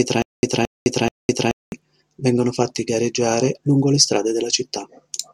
vengono fatti gareggiare lungo le strade della città.